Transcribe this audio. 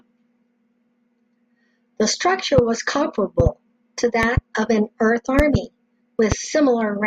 The structure was comparable to that of an Earth army, with similar